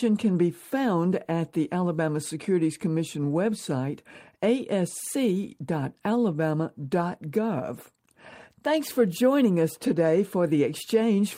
can be found at the Alabama Securities Commission website, asc.alabama.gov. Thanks for joining us today for the exchange